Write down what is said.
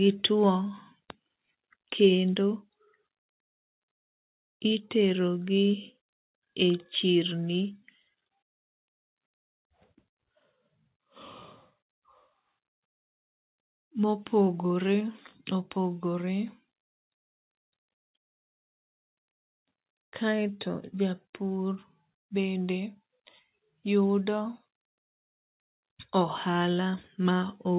gituo kendo iterogi e chirni mopogore opogore. Kaeto japur bende yudo ohala ma